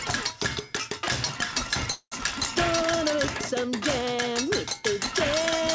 some jam. It's the jamming